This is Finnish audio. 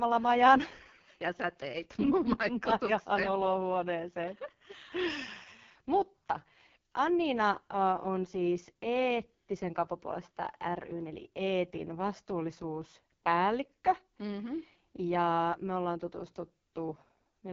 majan. Ja sä teit mun vaikutuksen. olohuoneeseen. Mutta Anniina on siis eettisen kaupan ry, eli Eetin vastuullisuuspäällikkö. Mm-hmm. Ja me ollaan tutustuttu,